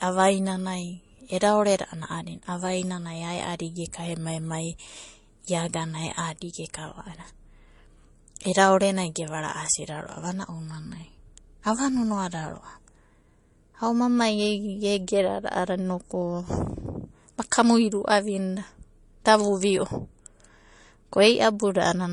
avainanai eda oreda a'ana a'adina. Avainanai ae'adi geka emai ema agana ae'adi gekava a'ada eda orenai geva ra'asida ro'ava. Ana ounanai ava nonoada ro'ava a oma mai egedada a'adada inoku makamuida u'avinda, da vuvi'o ko ko e'iabuda